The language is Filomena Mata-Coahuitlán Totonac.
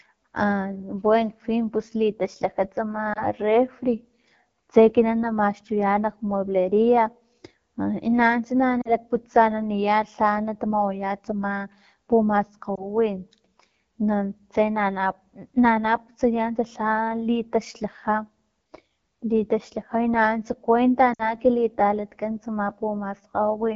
buen fin pus litaxlhaja tsama refri tse ekinan na maxtuya nak muebleria i nanuntsa na lakputsaniya lha na tamawaya tsama pumaskgawiwin natse na- na- na- na putsaya antsa lha litaxtlaja litaxlhaja na antsa kuenta kilitalatkan tsama pumaskgawiwin